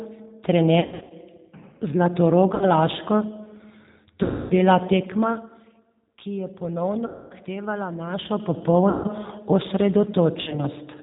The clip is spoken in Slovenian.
trener Zlatoroga Laško: bila tekma, ki je ponovno zahtevala našo popolno osredotočenost.